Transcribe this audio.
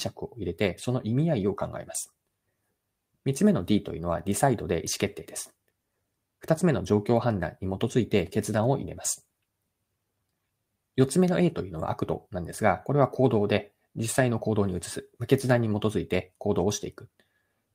釈を入れて、その意味合いを考えます。3つ目の D というのはディサイドで意思決定です。2つ目の状況判断に基づいて決断を入れます。4つ目の A というのはアクトなんですが、これは行動で、実際の行動に移す。決断に基づいて行動をしていく。